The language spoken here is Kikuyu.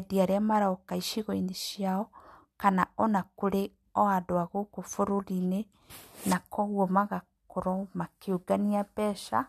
arĩa maroka icigo-inĩ ciao, kana ona kũrĩ andũ a gũkũ bũrũri-inĩ. Na kwoguo magakorwo makĩũngania mbeca